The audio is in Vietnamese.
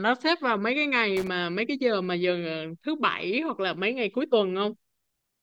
nó xếp vào mấy cái ngày mà mấy cái giờ mà giờ ờ, thứ bảy hoặc là mấy ngày cuối tuần không?